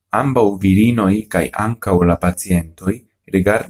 Ambau virinoj kaj ankau la pacientoj rigardis